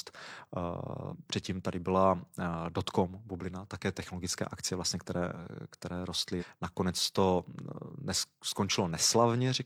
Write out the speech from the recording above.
předtím tady byla dotcom bublina, také technologické akcie, vlastně, které, které rostly Nakonec to nes, skončilo neslavně,